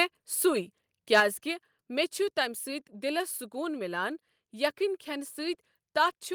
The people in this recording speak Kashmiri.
سُے کیازکہِ مےٚ چھُ تمہِ سۭتۍ دِلس سکوٗن مِلان یَکھٕنۍ کھؠنہٕ سۭتۍ تَتھ چھُ